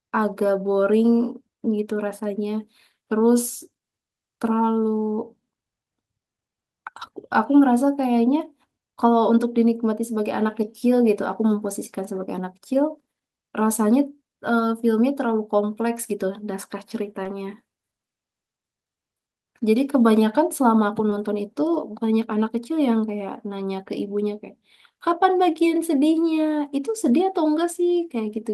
agak boring gitu rasanya. Terus terlalu, aku ngerasa kayaknya kalau untuk dinikmati sebagai anak kecil gitu, aku memposisikan sebagai anak kecil, rasanya eh, filmnya terlalu kompleks gitu, naskah ceritanya. Jadi kebanyakan selama aku nonton itu banyak anak kecil yang kayak nanya ke ibunya kayak kapan bagian sedihnya? Itu sedih atau enggak sih? Kayak